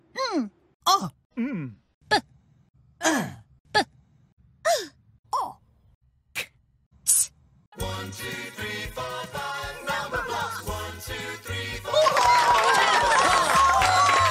Mm. Oh. Mm.